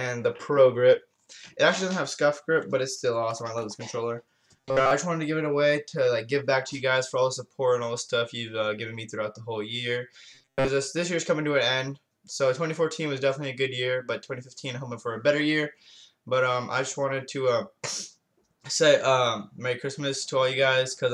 and the pro grip. It actually doesn't have Scuf grip, but it's still awesome. I love this controller. But I just wanted to give it away to like give back to you guys for all the support and all the stuff you've uh, given me throughout the whole year. Because this, this year's coming to an end so 2014 was definitely a good year, but 2015 I'm hoping for a better year. But um, I just wanted to uh, say um, Merry Christmas to all you guys because